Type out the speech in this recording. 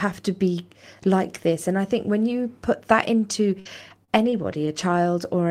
have to be like this and i think when you put that into anybody a child or